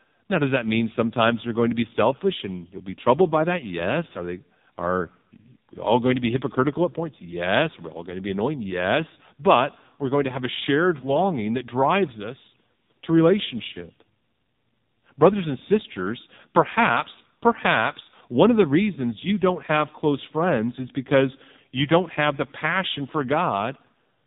Now, does that mean sometimes you're going to be selfish and you'll be troubled by that? Yes. Are, they, are we all going to be hypocritical at points? Yes. Are we all going to be annoying? Yes. But we're going to have a shared longing that drives us to relationship. Brothers and sisters, perhaps perhaps one of the reasons you don't have close friends is because you don't have the passion for God,